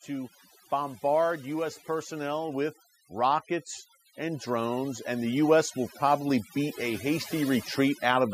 to bombard U.S. personnel with rockets and drones, and the U.S. will probably beat a hasty retreat out of